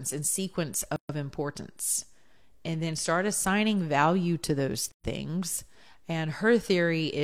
in sequence of importance? And then start assigning value to those things. And her theory is,